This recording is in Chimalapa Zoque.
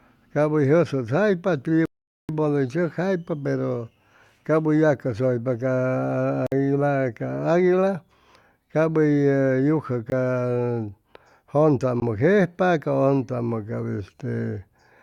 cap hʉy jʉsʉtzaipa pero cap hʉy yacʉsʉypa ca aguila ca aguila cap hʉy yucjʉ ca jʉn tzamʉ jejpa ca jʉn tzamʉ cap este